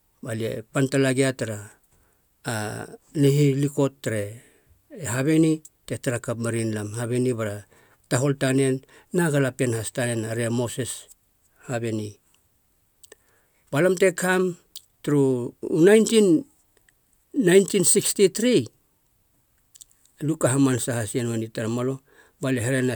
Balie pan tala gia tara nihilikot tere habeni, te tara kap merien lam. Habeni bara tahol tanen na galapien hastaren, re mosis habeni. Balam te kam turu nineteen nineteen sixty three, aliu ka hamanasa hasia i tanamalo, balie here na